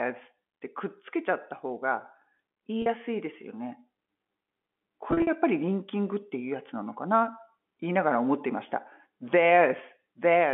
ってくっつけちゃった方が言いやすいですよね。これやっぱりリンキングっていうやつなのかな言いながら思っていました。there's, there's